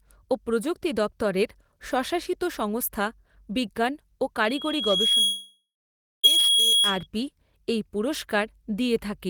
ও প্রযুক্তি দপ্তরের স্বশাসিত সংস্থা বিজ্ঞান ও কারিগরি গবেষণা এসএআরপি এই পুরস্কার দিয়ে থাকে।